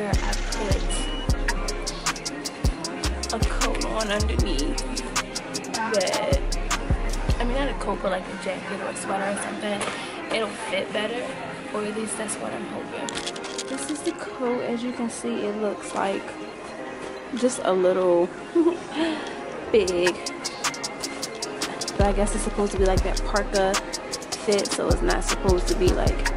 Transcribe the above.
on underneath but I mean not a coat but like a jacket or a sweater or something it'll fit better or at least that's what I'm hoping this is the coat as you can see it looks like just a little big but I guess it's supposed to be like that parka fit so it's not supposed to be like